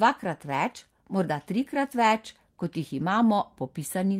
dvakrat več, morda trikrat več, kot jih imamo popisanih